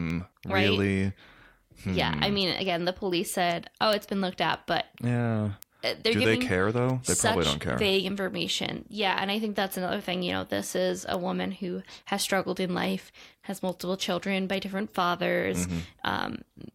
right? really." Hmm. Yeah, I hmm. mean, again, the police said, "Oh, it's been looked at," but yeah, uh, they're do giving they care though? They probably don't care. Vague information, yeah. And I think that's another thing. You know, this is a woman who has struggled in life, has multiple children by different fathers, mm-hmm. um,